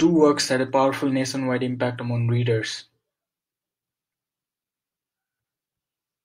two works had a powerful nationwide impact among readers.